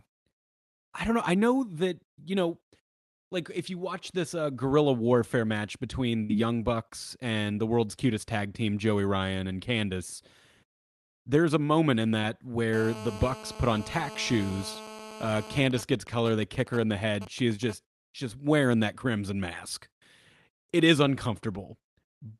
I don't know. I know that you know, like if you watch this uh, guerrilla warfare match between the Young Bucks and the world's cutest tag team, Joey Ryan and Candice, there's a moment in that where the Bucks put on tack shoes. Uh, Candice gets color. They kick her in the head. She is just just wearing that crimson mask. It is uncomfortable,